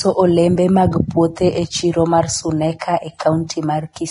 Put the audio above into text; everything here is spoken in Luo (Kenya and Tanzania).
olembe mag puothe e chiro mar Suneka e Kaunti mar